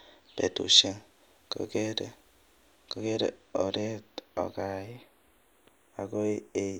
betushek, kokeker oret akoi